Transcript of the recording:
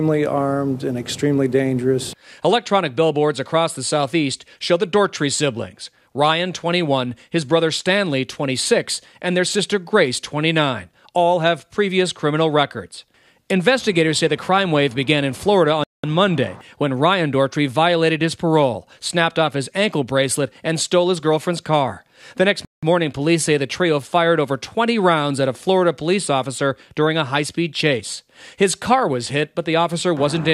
armed and extremely dangerous. Electronic billboards across the Southeast show the Dougherty siblings Ryan, 21, his brother Stanley, 26, and their sister Grace, 29. All have previous criminal records. Investigators say the crime wave began in Florida on Monday when Ryan Dougherty violated his parole, snapped off his ankle bracelet, and stole his girlfriend's car. The next morning, police say the trio fired over 20 rounds at a Florida police officer during a high speed chase. His car was hit, but the officer wasn't